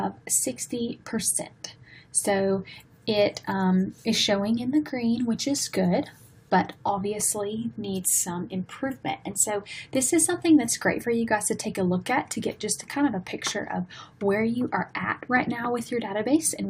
of 60%. So it um, is showing in the green, which is good but obviously needs some improvement. And so this is something that's great for you guys to take a look at to get just kind of a picture of where you are at right now with your database and